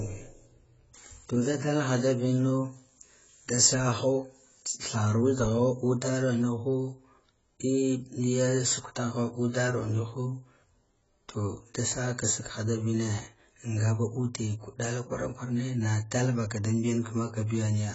biya to ɗi dalha da vino da saho ɗhahar utig ho eh niya sutataho udaro nigho to dasi ka sin ha da vina ngaba ude kuɗala kio aran kwarane na dal ɓalka da mbeyen va ka niya